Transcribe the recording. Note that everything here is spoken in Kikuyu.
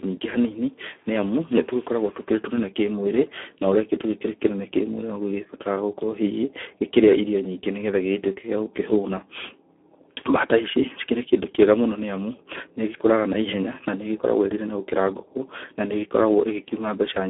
nyingĩ hanini nĩ amu nĩ tũkoragwo tũkĩrĩ tũnene kĩmwĩrĩ. Na ũrĩa kĩndũ gĩkĩrĩ kĩnene kĩmwĩrĩ noguo gĩgĩbataraga gũgĩkorwo hihi gĩkĩrĩa irio nyingĩ nĩ getha gĩgĩtuĩke gĩa gũkĩhũna. Mbata ici cikĩrĩ kĩndũ kĩega mũno nĩ amu nĩ igĩkũraga na ihenya na nĩ ĩgĩkoragwo ĩrĩ nene gũkĩra ngũkũ, na nĩ ĩgĩkoragwo ĩgĩkiuma mbeca